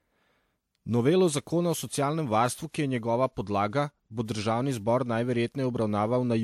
Novelo zakona o socialnem varstvu, ki je njegova podlaga, bo državni zbor najverjetneje obravnaval na